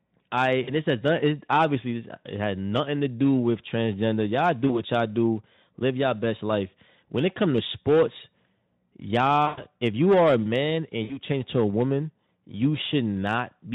I and this has done it obviously it had nothing to do with transgender. Y'all do what y'all do. Live y'all best life. When it comes to sports, y'all, if you are a man and change to a woman, you should not